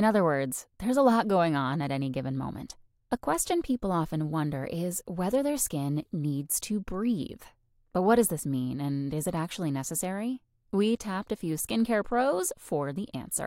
other words, there's a lot going on at any given moment. A question people often wonder is whether their skin needs to breathe. But what does this mean, and is it actually necessary? We tapped a few skincare pros for the answer.